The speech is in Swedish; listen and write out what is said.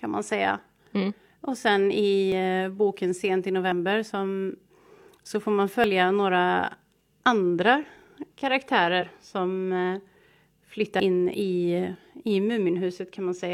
kan man säga. Mm. Och sen i eh, boken Sent i november som, så får man följa några andra karaktärer som eh, flyttar in i, i Muminhuset kan man säga.